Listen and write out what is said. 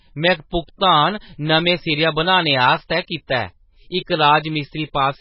में भुगतान नमें सिरेआ बनाने आस्तै कीता ऐ, इक राजमिस्त्री